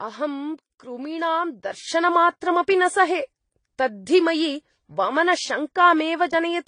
अहं कृमीणां दर्शनमात्रमपि न सहे, तद्धि मयि वमनशङ्कामेव जनयति।